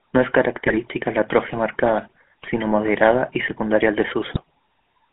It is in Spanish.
No es característica la atrofia marcada, sino moderada y secundaria al desuso.